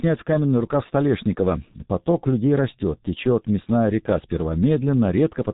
в каменный рукав Столешникова. Поток людей растет, течет мясная река сперва медленно, редко,